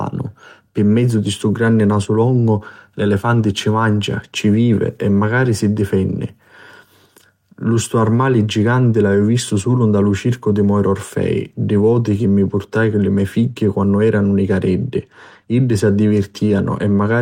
manu. Pi mezzu di stu granni nasu longu, l'elifanti ci mancia, ci vivi e macari si difenni. Iu st'armali giganti l'haiu vistu sulu a lu circu di Moira Orfei ddi voti chi ci purtai a li mei figghi quannu eranu nicareddi. Iddi si divirtianu e macari